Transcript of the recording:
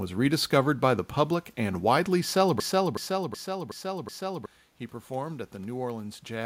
was rediscovered by the public and widely celebrated He performed at the New Orleans Jazz